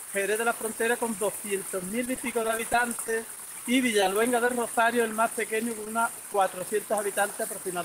Jerez de la Frontera con 200.000 y pico de habitantes y Villaluenga del Rosario, el más pequeño, con unas 400 habitantes